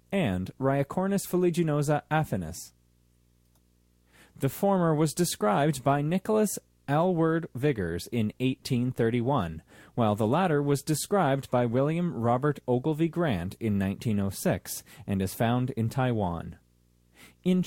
and Rhyacornis fuliginosa affinis. The former was described by Nicholas Aylward Vigors in 1831, while the latter was described by William Robert Ogilvie Grant in 1906 and is found in Taiwan. In